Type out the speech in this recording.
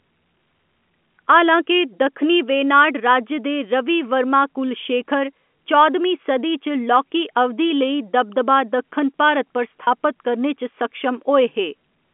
हालाँके, दक्षिणी वेनाड राज्य दे रवि वर्मा कुलशेखर, चौह्‌दमीं सदी च लौह्की अवधि लेई दबदबा दक्खन भारत पर स्थापत करने च सक्षम होए हे।